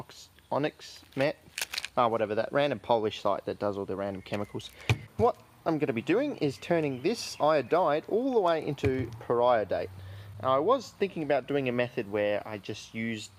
Ox Onyx Met, oh, whatever, that random Polish site that does all the random chemicals. What I'm going to be doing is turning this iodide all the way into periodate. Now, I was thinking about doing a method where I just used